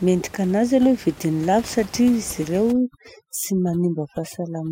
mendrika anazy aloha ny vidiny lafo satria izy ireo tsy manimba fahasalamana.